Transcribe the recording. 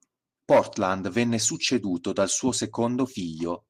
Portland venne succeduto dal suo secondo figlio,